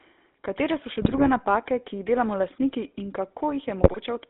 Katere so še druge napake, ki jih delamo lastniki, in kako jih je mogoče